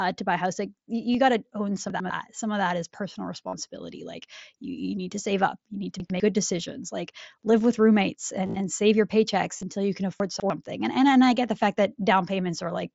uh, to buy a house like you got to own some of that some of that is personal responsibility like you, you need to save up you need to make good decisions like live with roommates and, and save your paychecks until you can afford something and, and and i get the fact that down payments are like